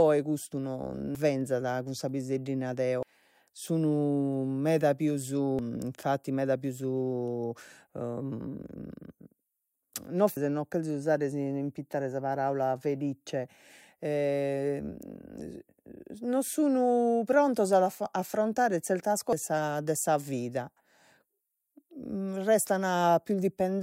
oe custu no avvenzat cun sa piseddina de sun meda pius infatti meda pius no no cherzo usare si impittare sa paraula felizze non sun prontos a- ad affrontare zertas cosas sa de sa vida restan pius